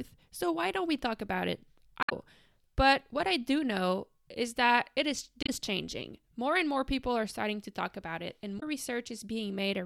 So, why don't we talk about it? know. But what I do know is that it is this is changing. More and more people are starting to talk about it, and research is being made